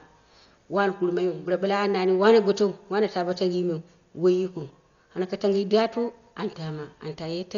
wani kurmaiu bɨla ɓale adnaani wana gotou wana ta bo tangiimeu, woi yikiu ana ka tangjiji daa to an taama an ta ye